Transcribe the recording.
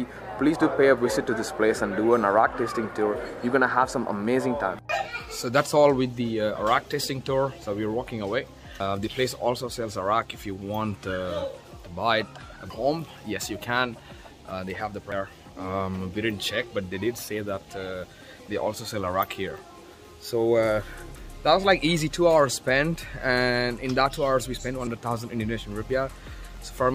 please do pay a visit to this place and do an arak tasting tour. You're gonna have some amazing time. So that's all with the uh, arak tasting tour. So we're walking away. Uh, the place also sells arak if you want uh, to buy it, a home. Yes, you can. Uh, they have the prices there. Um, we didn't check, but they did say that uh, they also sell arak here. So uh, that was like easy two hours spent and in that two hours we spent only 100,000 Indonesian rupiah. So for